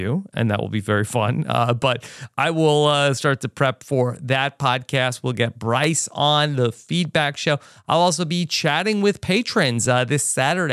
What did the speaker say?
you, and that will be very fun. Uh, but I will uh, start to prep for that podcast. We'll get Bryce on the feedback show. I'll also be chatting with patrons uh, this Saturday